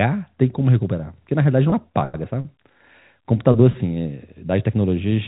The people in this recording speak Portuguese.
tem como recuperar. Porque na realidade não apaga, sabe? Computador, assim, é, idade tecnologia, a gente,